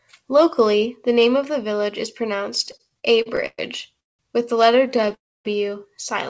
Locally, the name of the village is pronounced 'A-bridge', with the letter 'w' silent.